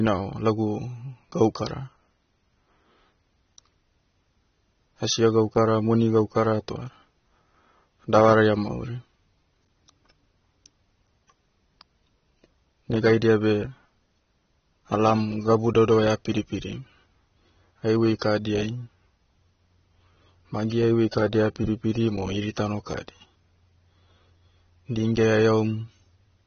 o lagu, gaukara. Asia gaukara moni gaukara toa, davarai amaurim. Nega haidia beh, alaom, gabu daudauai ah pidipidim. Highway kahadiai. Magi highway kahadia ah pidipidim o hiritano kadi. Dingiai aheaum,